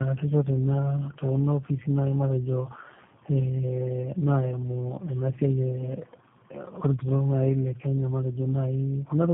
naasisho naaji tekuna opisini matejo naimu naaji orkitok lekenya, matejo naaji kuno